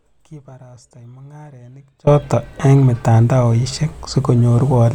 choto eng' mitandaosiek , sikunyoru